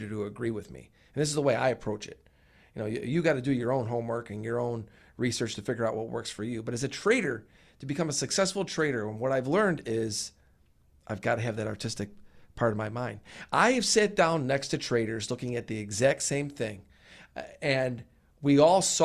to, to agree with me. And this is the way I approach it. You know, you, you got to do your own homework and your own research to figure out what works for you. But as a trader, to become a successful trader, and what I've learned is I've got to have that artistic part of my mind. I have sat down next to traders looking at the exact same thing, uh, and we all saw